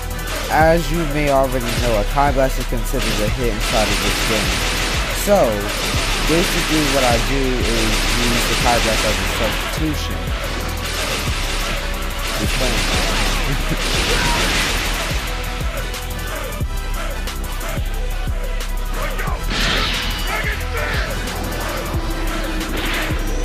as you may already know, a ki blast is considered a hit inside of this game. So, basically what I do is use the ki blast as a substitution.